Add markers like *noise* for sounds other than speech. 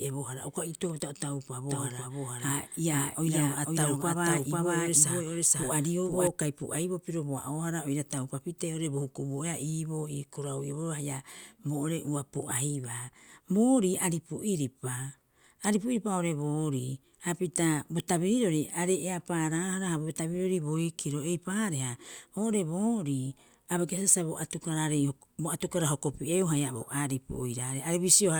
opiebohara, a uka itokopapita taupabohara. Ha ii'aa oira roga'a a taupaba ii'boo reoreo sa, pua *unintelligible* kai puai bo piroboaohara oii'raa taupapite ore bo hukubu haia ii'boo, ii korau ii'boro haia, bo oo'ore ua poaebaa. Boorii aripu'iripaa. Aripu'iripaa oo'ore boorii. Ha pita bo tabiriorei arei'eapaaraha arei bo tabirio boikiro eipaareha. Oo'ore boorii, a bau kesesa bo atoko'rarei. Bo atokorahokopie uu haia bo aripu oii'rarei. Arei bisio